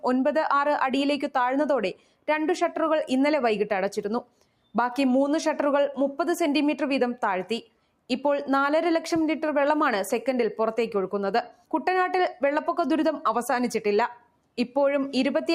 ഒൻപത് ആറ് അടിയിലേക്ക് താഴ്ന്നതോടെ രണ്ടു ഷട്ടറുകൾ ഇന്നലെ വൈകിട്ട് അടച്ചിരുന്നു ബാക്കി മൂന്ന് ഷട്ടറുകൾ മുപ്പത് സെന്റിമീറ്റർ വീതം താഴ്ത്തി ഇപ്പോൾ നാലര ലക്ഷം ലിറ്റർ വെള്ളമാണ് സെക്കൻഡിൽ പുറത്തേക്ക് ഒഴുക്കുന്നത് കുട്ടനാട്ടിൽ വെള്ളപ്പൊക്ക ദുരിതം അവസാനിച്ചിട്ടില്ല ഇപ്പോഴും ഇരുപത്തിയഞ്ച്